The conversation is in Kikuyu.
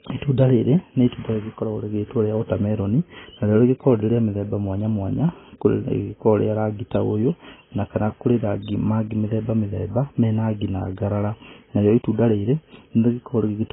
Itunda rĩrĩ nĩ itunda rĩgĩtwo rĩa watermeroni na rĩo rĩkoragwo rĩria mĩthemba mwanya mwanya kũrĩ rĩgĩkorwo rĩa rangi ta ũyũ na kana kũrĩ rangi mangĩ mĩthemba mĩthemba mena nginya ngarara, nario itunda rĩrĩ nĩ rĩkoragwo rĩgĩtũmĩka